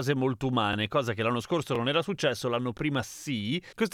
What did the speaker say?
cose molto umane, cosa che l'anno scorso non era successo, l'anno prima sì. Questa